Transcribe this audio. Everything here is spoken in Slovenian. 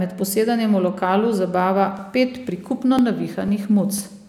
med posedanjem v lokalu zabava pet prikupno navihanih muc.